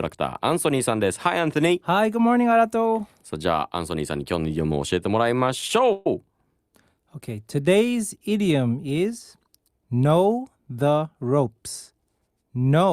ラクターアンソニーさんです Hi Anthony Hi, good morning, Arato. そうじゃあアンソニーさんに今日のイディオムを教えてもらいましょう Okay, today's idiom is no the ropes. Know